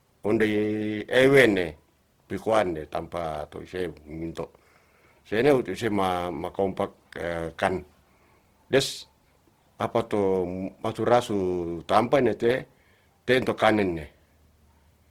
ondey ewene pihoane tampa to ihe ngunto, sene uti sema makompak kan des apa to maturasu tampa nete, tein ti kanen ne